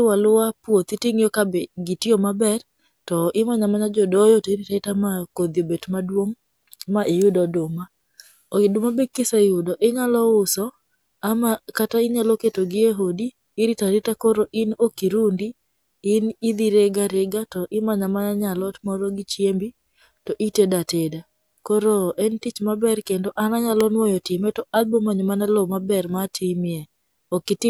iluwa luwa puothi to ing'iyo ka be gitiyo maber, to imanya manya jo doyo to irita rita ma kodhi obet maduong' ma iyud oduma. Oiduma be kiseyudo inyalo uso ama kata inyalo ketogi e hodi, irita rita in koro ok irundi in idhi rega rega to imanya manya nyalot moro gi chiembi, to itedo ateda. Koro en tich maber kendo an anyalo nuoyo time to abomanyo mana lo maber ma atimie. Okitim.